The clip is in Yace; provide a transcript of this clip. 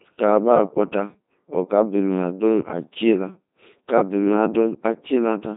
Ka ba kwo ta, oka bi meyi adun achela. Ka bi menyi adun achela ta